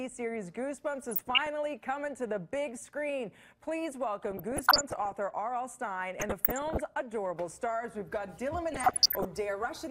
series, Goosebumps is finally coming to the big screen. Please welcome Goosebumps author R.L. Stine and the film's adorable stars. We've got Dylan Minnette, Odeya Rush in